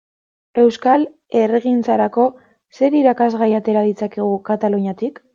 Euskal herrigintzarako zer irakasgai atera ditzakegu Kataluniatik?